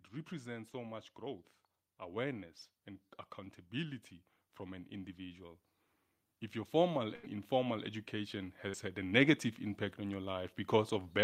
represents so much growth, awareness, and accountability from an individual. If your formal and informal education has had a negative impact on your life because of